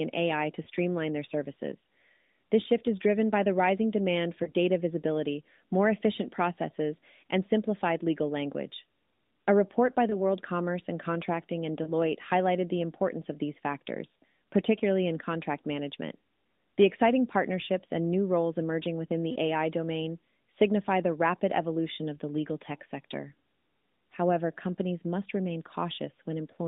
in AI to streamline their services. This shift is driven by the rising demand for data visibility, more efficient processes, and simplified legal language. A report by the World Commerce and Contracting and Deloitte highlighted the importance of these factors, particularly in contract management. The exciting partnerships and new roles emerging within the AI domain signify the rapid evolution of the legal tech sector. However, companies must remain cautious when employing